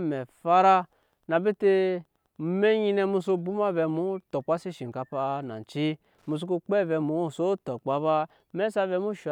amɛ fara na bete amɛk anyi nɛ mu xnoso bwoma vɛɛ mu woo tɔkpasi oshinkafa nanci mu soko kpɛ vɛɛ mu xso tɔkpa ba amɛk sa vɛɛ mu shɔt